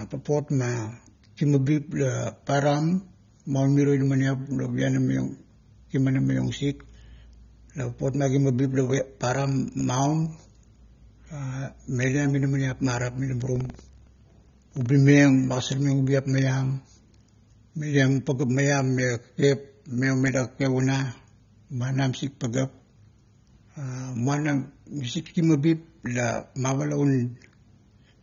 Papot ma kimabip la param, maun miro inaminiap la pianam maiong, kimanam maiong usik, la papot ma kimabip la param maun, meliam inaminiap marap mila murumi. Ubimeng magasareng ubiap maiam, meliam pagap maiam me kakep, me omela kakep una, mana misik pagap. Muana misik kimabip la mavala un